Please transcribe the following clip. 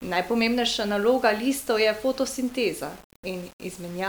Najpomembnejša naloga listov je fotosinteza in izmenjava